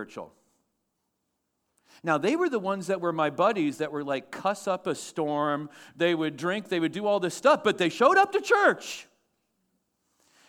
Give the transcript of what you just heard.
spiritual. Now, they were the ones that were my buddies that were like cuss up a storm. They would drink, they would do all this stuff, but they showed up to church.